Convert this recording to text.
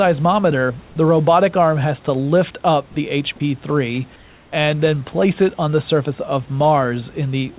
seismometer, the robotic arm has to lift up the HP3 and then place it on the surface of Mars in the